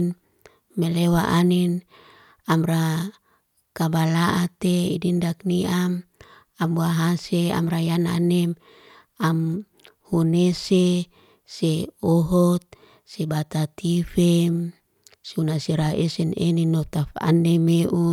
melewa anin, amra kabala'ate. Dindak ni am, am wahasae, am rayana nim, am onese. Se ohot, se batatifem, suna seray esen enin no taf anin meun.